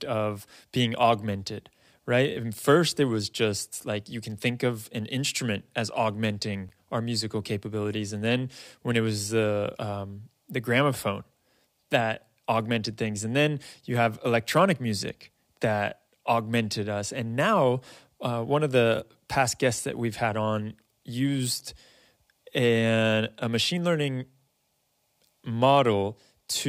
of being augmented, right? And first, there was just like you can think of an instrument as augmenting our musical capabilities, and then when it was the um, the gramophone that augmented things, and then you have electronic music that augmented us, and now uh, one of the past guests that we've had on used and a machine learning model